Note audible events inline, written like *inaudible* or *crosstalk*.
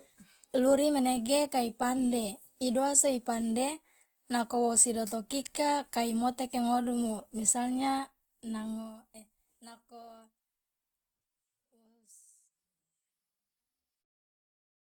*noise* luri manege kai pande idoaso ipande nako wosi dotokika kai moteke ngodumu misalnya nango *hesitation* nako turus.